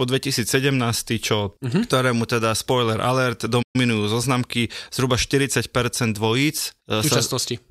po 2017, čo, uh-huh. ktorému teda spoiler alert, dominujú zoznamky zhruba 40% dvojíc. E, v súčasnosti. Sa,